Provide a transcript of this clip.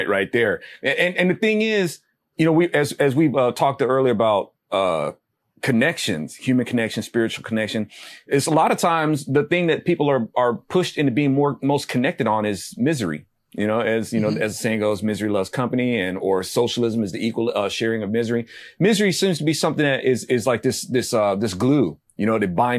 right there. And and, and the thing is, you know, we as as we've uh, talked earlier about uh, connections, human connection, spiritual connection. It's a lot of times the thing that people are, are pushed into being more, most connected on is misery. You know, as you know, mm-hmm. as the saying goes, misery loves company, and or socialism is the equal uh, sharing of misery. Misery seems to be something that is is like this this uh, this glue, you know, that binds